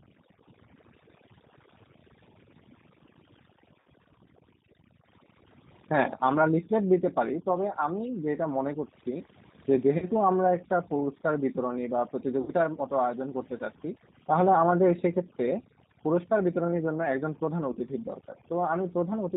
হ্যাঁ আমরা লিফলেট দিতে পারি তবে আমি যেটা মনে করছি যে যেহেতু আমরা একটা পুরস্কার বিতরণী বা প্রতিযোগিতার মতো আয়োজন করতে চাচ্ছি তাহলে আমাদের সেক্ষেত্রে পুরস্কার বিতরণের জন্য একজন প্রধান অতিথির দরকার তো আমি প্রধান